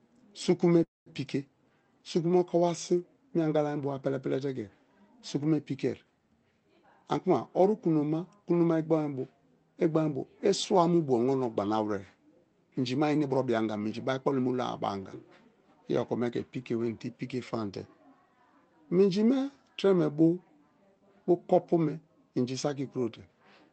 suku me̱ pike, suku me okowa sin me angala me pike ani kuma oru ku̱noma igbo me bo i̱ swa mu kuno ma lawere inji ma bai̱ me ine brobia anga minji bai kpoli mu la-a bo anga. i okome ke piki weni te i pike famate minji treme bo, bokopume inji saki krote